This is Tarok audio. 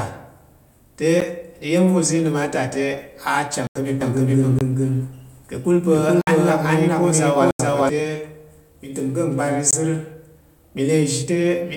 te iya̱m va̱ uzi nəm te le a chang ka̱ mi pa̱ gənggəng ka̱kul pa̱ a na ka̱ mi ko nza̱ walang nggo te mi təm ka̱ ngbar izər mi ka̱she te mi